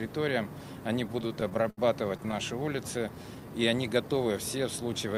территориям. Они будут обрабатывать наши улицы. И они готовы все в случае